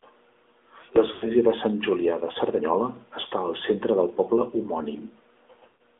L'església de Sant Julià de Cerdanyola està al centre del poble homònim.